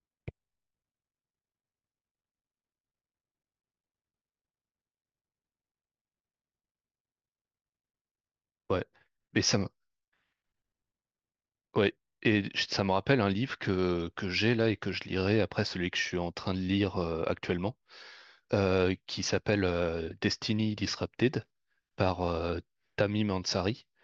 ouais. Mais ça me, ouais. Et j- ça me rappelle un livre que, que j'ai là et que je lirai après celui que je suis en train de lire euh, actuellement, euh, qui s'appelle euh, Destiny Disrupted par euh, Tamim Ansari